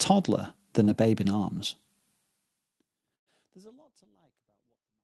toddler than a babe in arms. There's a lot to like about what the